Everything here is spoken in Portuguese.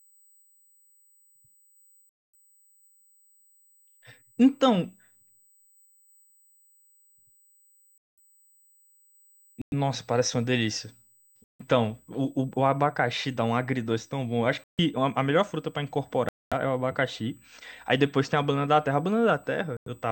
Então, nossa, parece uma delícia. Então, o, o, o abacaxi dá um agridoce tão bom. Eu Acho que a a melhor fruta pra incorporar é o abacaxi. Aí depois tem a banana da terra. A banana da terra, eu